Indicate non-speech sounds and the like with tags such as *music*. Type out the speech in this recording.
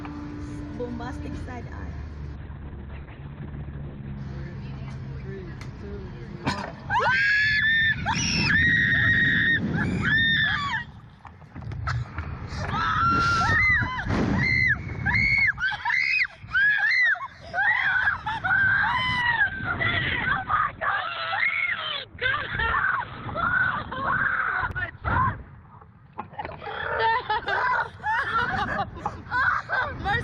*laughs* Bombastic side eye.